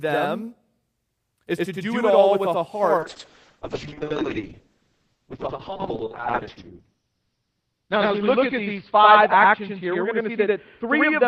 them is to do it all with a heart of humility with a humble attitude. Now, as we look at these five actions here, we're going to see that three of them